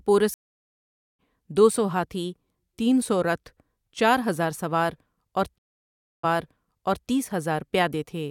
پورس دو سو ہاتھی ، تین سو رتھ ، چار ہزار سوار اور تیس ہزار پیادے تھے ۔